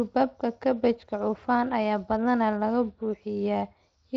Duubabka kaabajka cufan ayaa badanaa laga buuxiyaa